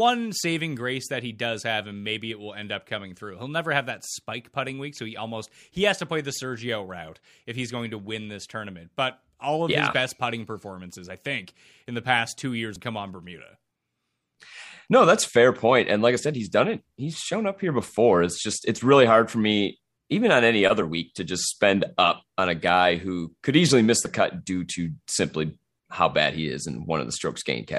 one saving grace that he does have, and maybe it will end up coming through. He'll never have that spike putting week, so he almost he has to play the Sergio route if he's going to win this tournament. But all of yeah. his best putting performances, I think, in the past two years have come on Bermuda. No, that's fair point. And like I said, he's done it. He's shown up here before. It's just it's really hard for me even on any other week to just spend up on a guy who could easily miss the cut due to simply how bad he is in one of the strokes gain